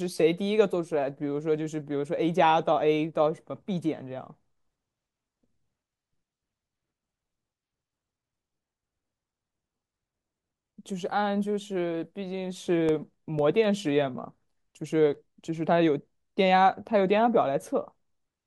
是谁第一个做出来，比如说就是比如说 A 加到 A 到什么 B 减这样，就是按就是毕竟是模电实验嘛，就是就是他有电压，他有电压表来测。